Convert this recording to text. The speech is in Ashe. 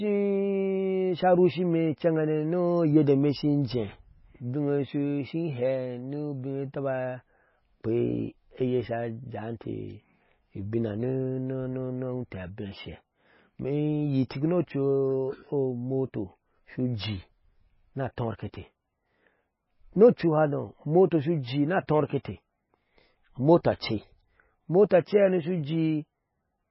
sha anushine incɛŋhane ni uyir e ime shin jɛɛ, ubineye shu shin hɛe ni ubineye tu taba akpei eye sha ja inte ibima ni ni ni inte obee ashe, imee in yitic ni occuu omoto shu ujii ni atɔɔrkete ni ocuhano omotoshu ujii ni atɔɔrketo, umota acei umota aceihano shu jii,